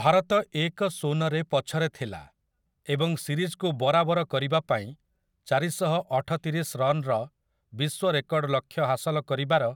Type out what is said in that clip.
ଭାରତ ଏକ-ଶୂନରେ ପଛରେ ଥିଲା, ଏବଂ ସିରିଜ୍‌କୁ ବରାବର କରିବାପାଇଁ ଚାରିଶହ ଅଠତିରିଶ ରନ୍‌ର ବିଶ୍ୱ ରେକର୍ଡ଼ ଲକ୍ଷ୍ୟ ହାସଲ କରିବାର